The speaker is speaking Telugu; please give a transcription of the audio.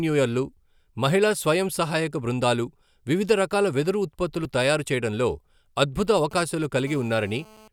ప్రెన్యుయర్లు, మహిళా స్వయంసహాయక బృందాలు వివిధ రకాల వెదురు ఉత్పత్తులు తయారు చేయడంలో అద్భుత అవకాశాలు కలిగి ఉన్నారని